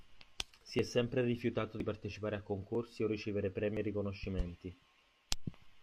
Si è sempre rifiutato di partecipare a concorsi o ricevere premi e riconoscimenti.